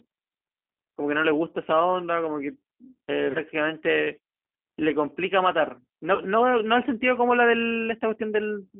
como que no le gusta esa onda, como que eh, prácticamente le complica matar. No, no, no el sentido como la de esta cuestión del,